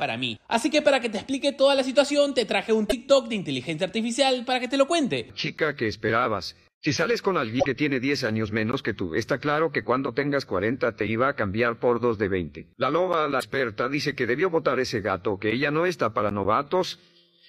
para mí. Así que para que te explique toda la situación, te traje un TikTok de inteligencia artificial para que te lo cuente. Chica ¿qué esperabas, si sales con alguien que tiene 10 años menos que tú, está claro que cuando tengas 40 te iba a cambiar por dos de 20. La loba, la experta, dice que debió votar ese gato, que ella no está para novatos.